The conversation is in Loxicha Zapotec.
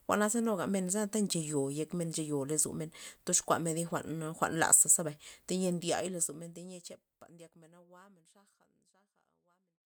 jwa'naza nuga men anta nche yoi' yekmen nche yoi' lozomen toxkuamen thi jwa'n laza zabay tayia ndiay lozomen tayia chepa ndiakmen jwa'mena xaja- xaja jwa'men